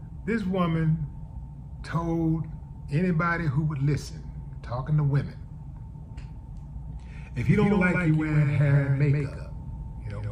This woman told anybody who would listen, talking to women, if you don't like you wearing hair and makeup, you know,